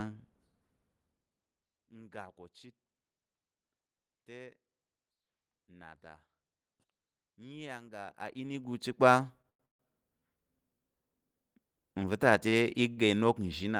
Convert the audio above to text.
n ga ko chit, te nna ta, n iya n ga aenugu chit kpa n va̱ ta i ga inok nzhi